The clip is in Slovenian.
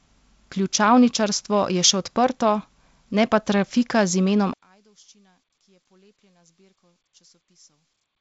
Ključavničarstvo je še odprto, ne pa trafika z imenom Ajdovščina, ki je polepljena z zbirko časopisov.